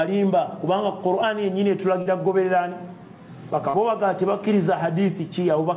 balimba kubanga qurani yenyini etulagira kugobererani bakabobaga tebakkiriza hadithi ki abo